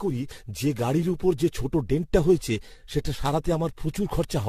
করি যে গাড়ির ওপর যে ছোট ডেন্টটা হয়েছে সেটা সারাতে আমার প্রচুর খরচা